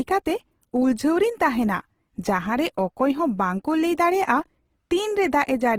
ᱠᱟᱛᱮ ᱩᱞᱡᱷᱟᱹᱣ ᱨᱮᱧ ᱛᱟᱦᱮᱱᱟ, ᱡᱟᱦᱟᱨᱮ ᱚᱠᱚᱭ ᱦᱚᱸ ᱵᱟᱝᱠᱚ ᱞᱟᱹᱭ ᱫᱟᱲᱮᱭᱟᱜᱼᱟ ᱛᱤᱱᱨᱮ ᱫᱟᱜᱼᱮ